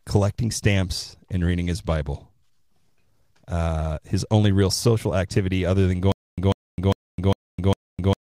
collecting stamps, and reading his Bible. Uh, his only real social activity other than going